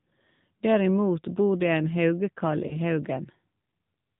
Derimot bor det en haugekall i haugen.